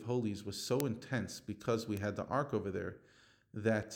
Holies was so intense because we had the ark over there that